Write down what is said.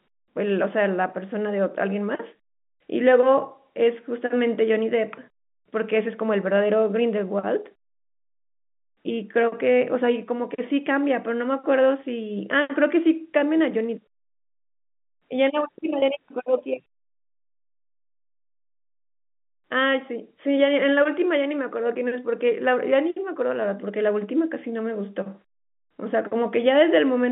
el, o sea, la persona de ot- alguien más. Y luego es justamente Johnny Depp, porque ese es como el verdadero Grindelwald. Y creo que, o sea, y como que sí cambia, pero no me acuerdo si, ah, creo que sí cambian a Johnny Depp. Y ya en la última ya ni me acuerdo Ay, sí, sí, ya ni- en la última ya ni me acuerdo quién es, porque la, ya ni me acuerdo la verdad, porque la última casi no me gustó. O sea, como que ya desde el momento